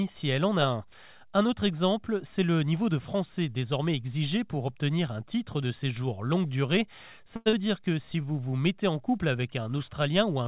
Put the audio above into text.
si elle en a un. Un autre exemple, c'est le niveau de français désormais exigé pour obtenir un titre de séjour longue durée. Ça dire que si vous vous mettez en couple avec un Australien ou un